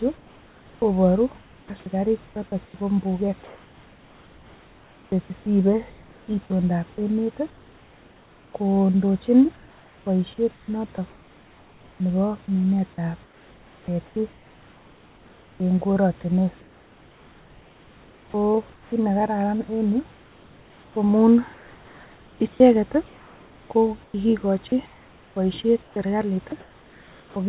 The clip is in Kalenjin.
koboruu asikarik choton chebo mbuget cheribe itondap emet tii kondochi nii boishet noton nebo minet ab ketik en korotinwek, ko kit nekararan en yuu ko icheket ko kiikochi boishet sirkali tii koker